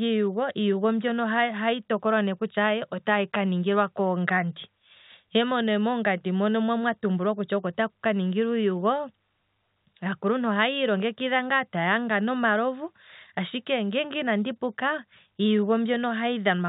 otuna iiyugo ndele ohayi tokolwa ne kutya otayi ka ningilwa koongandi, mo ne moongandi mono mwa tumbulwa kutya otamu ka ningilwa iiyugo, aakuluntu ohaya ilongekidha ne taya hanga nomalovu, ashike ngeenge inandi puka, iiyugo mbyono ohayi dhanwa